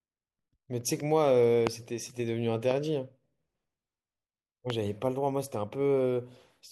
Mais tu sais que moi, euh, c'était, c'était devenu interdit. hein. Moi, j'avais pas le droit. Moi, c'était un peu. euh, c'était